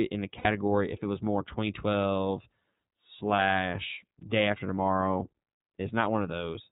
it in a category, if it was more 2012 slash day after tomorrow. It's not one of those.